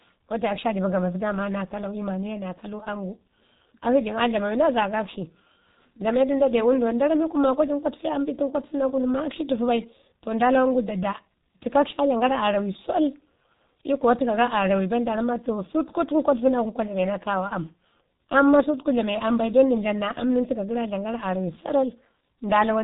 wate akshi aa jiba gamau ga ma na kalau, iyu ma niyo naa kalu am gu. Akshi jinaaa dlaman naa zaagak shi. Xam du nda de wənduwan nən, nda nami kun ma kwa jin kwa təfe kumu am bi tən kwa təfu naa kun Mo akshi təfu bai, to nda lawan gu da da, təkak shi a a dlaman gara arami sol, iyu kuma təka ga aarami bai, nda ramau ma sutku ku kwa təfu naa kun kwa dlame na kaawa ii kunu am, amman dlame am bai don nən dlamu naa am nən təko gəri aa dlaman gara aarami sarral nda lawan